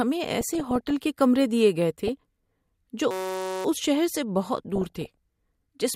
ہمیں ایسے ہوٹل کے کمرے دیے گئے تھے جو اس شہر سے بہت دور تھے جس